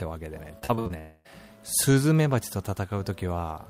わけでね多分ねスズメバチと戦う時は